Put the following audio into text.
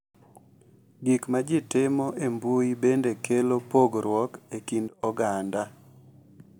Gik ma ji timo e mbui bende kelo pogruok e kind oganda.